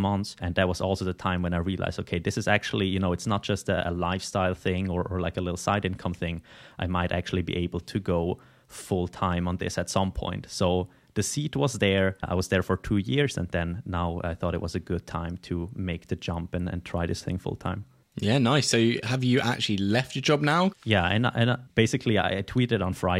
months, and that was also the time when I realized, okay, this is actually, you know, it's not just a, a lifestyle thing or, or like a little side income thing. I might actually be able to go full time on this at some point. So the seat was there. I was there for two years, and then now I thought it was a good time to make the jump and, and try this thing full time. Yeah, nice. So have you actually left your job now? Yeah, and, and uh, basically I tweeted on Friday,